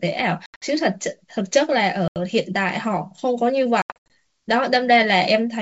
tế ảo, chứ thật ch- thực chất là ở hiện tại họ không có như vậy. Đó, đâm ra là em thấy